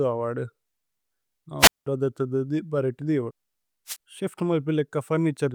അവദു നമ ദഥു। ദിഥി ബരിഥു ദിഥി വോദു ശിഫ്ത് മല്പിലേക്ക ഫുര്നിതുരേ।